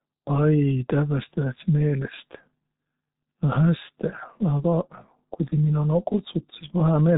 Tere! Andkõq andis! Teil um väega kõva mus'a üüse. Mi ei saaq maadaq, kiäki saa-ai siin küläh maadaq. Olkõq hääq, käändkeq tassakõistõ, käändkeq ärq tassa uma mus'a. Parõmb, ku ti lääsiq magama